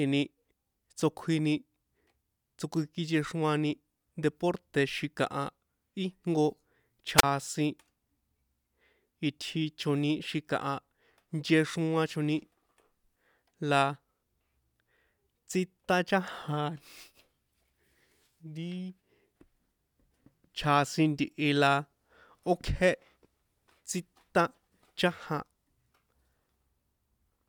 tsokjuini tsokjuin kinchexroani deporte xi̱kaha íjnko chjasin itjichoni xi̱kaha nchexroachoni la tsítan chajan ri chjasin ntihi la ókjé tsítan chajan